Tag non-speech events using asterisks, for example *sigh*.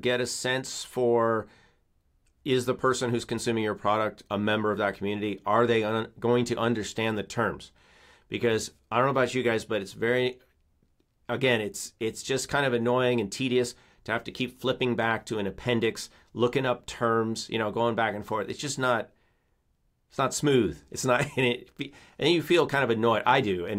get a sense for is the person who's consuming your product a member of that community? Are they going to understand the terms? Because I don't know about you guys, but it's very again, it's it's just kind of annoying and tedious to have to keep flipping back to an appendix, looking up terms, you know, going back and forth. It's just not it's not smooth. It's not *laughs* and it and you feel kind of annoyed. I do